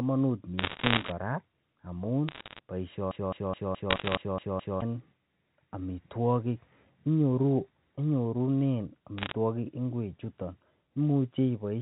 komonut missing koraa amun boishoni en omitwokik inyorunen omitwokik ingwek chuton imuche